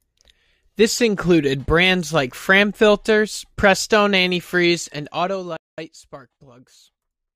This included brands like Framfilters, Prestone antifreeze and Autolite spark plugs.